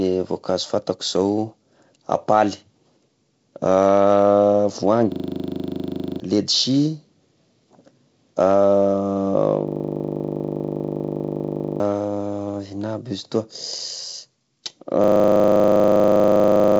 voankazo fatako zao: apaly, voahangy, ledsy, ino aby izy toa